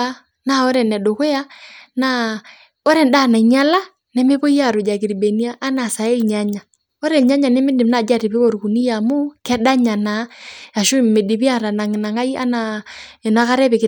naa ore ene dukuya naa ore endaa nainyala nemepuoi aarujaki irbenia anaa saai irnyanya. Ore irnyanya nemiindim naaji atipika orkunia amu kedanya naa ashu midipi atanang'nang'ai anaa enakata epikitai